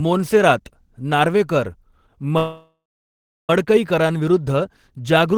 मोन्सेरात, नार्वेकर, मडकईकरांविरुद्ध जागृत